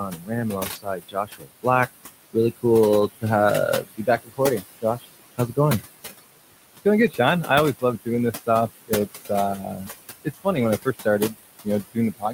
Ram alongside Joshua Black. Really cool to ha- be back recording. Josh, how's it going? It's going good, Sean. I always love doing this stuff. It's uh it's funny when I first started, you know, doing the podcast,